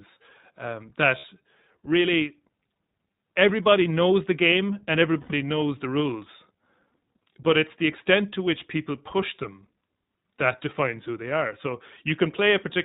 um, that really everybody knows the game and everybody knows the rules but it's the extent to which people push them that defines who they are. So you can play a particular